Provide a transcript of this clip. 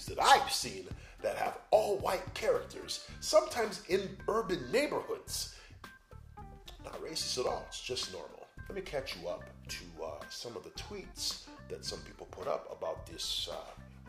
that I've seen that have all white characters, sometimes in urban neighborhoods. Not racist at all, it's just normal. Let me catch you up to uh, some of the tweets that some people put up about this, uh,